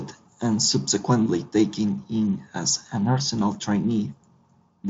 and subsequently taken in as an Arsenal trainee